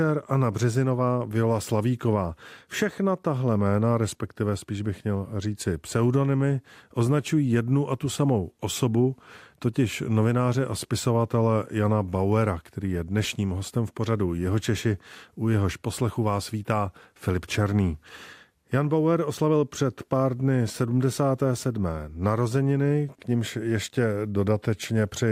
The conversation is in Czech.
Anna Březinová, Viola Slavíková. Všechna tahle jména, respektive spíš bych měl říci pseudonymy, označují jednu a tu samou osobu, totiž novináře a spisovatele Jana Bauera, který je dnešním hostem v pořadu Jeho Češi, u jehož poslechu vás vítá Filip Černý. Jan Bauer oslavil před pár dny 77. narozeniny, k nímž ještě dodatečně přeji